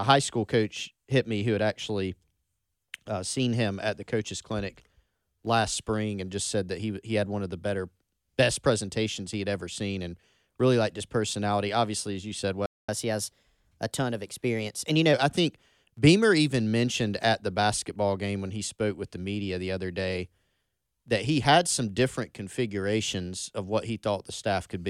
high school coach, hit me who had actually uh, seen him at the coaches clinic last spring and just said that he he had one of the better best presentations he had ever seen and really liked his personality. Obviously, as you said, Wes, he has a ton of experience. And you know, I think Beamer even mentioned at the basketball game when he spoke with the media the other day that he had some different configurations of what he thought the staff could